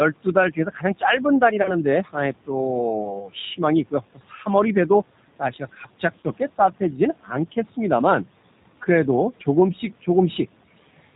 12달 중에서 가장 짧은 달이라는데 하나의 또 희망이 있고요. 또 3월이 돼도 날씨가 갑작스럽게 따뜻해지지는 않겠습니다만 그래도 조금씩 조금씩